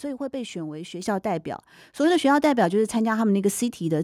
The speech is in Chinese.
所以会被选为学校代表。所谓的学校代表，就是参加他们那个 city 的